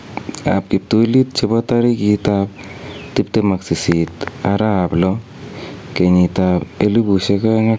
kiptulit chebo tarigit 28/06/2020: